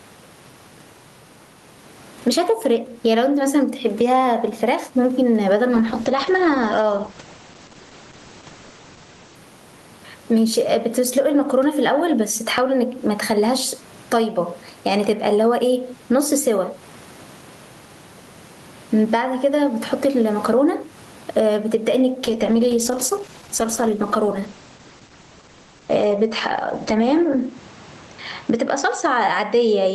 مش هتفرق يعني لو انت مثلا بتحبيها بالفراخ ممكن بدل ما نحط لحمه اه مش بتسلقي المكرونه في الاول بس تحاولي انك ما تخليهاش طيبه يعني تبقى اللي هو ايه نص سوا بعد كده بتحطي المكرونة آه، بتبدأي انك تعملي صلصة صلصة للمكرونة آه، بتح... تمام بتبقى صلصة ع- عادية